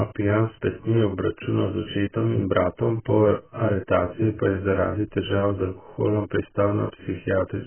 pijan s pestmi obračunal z očetom in bratom, po aretaciji pa je zaradi težav z alkoholom pristal na psihiatričnem